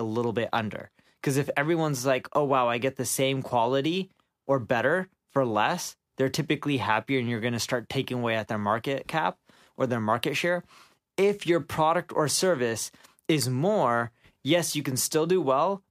little bit under. Because if everyone's like, oh, wow, I get the same quality or better for less, they're typically happier and you're going to start taking away at their market cap or their market share. If your product or service is more, yes, you can still do well,